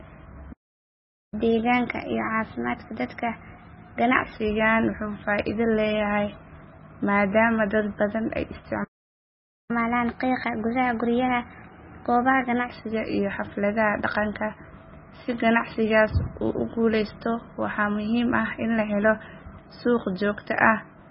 deegaanka iyo caafimaadka dadka. Ganacsigan wuxuu faa’iido leeyahay maadaama dad badan ay isticmaalaan qiiqa gudaha guryaha, goobaha ganacsiga iyo xafladaha dhaqanka. Si ganacsigaas u guulaysto waxaa muhiim ah in la helo suuq joogto ah,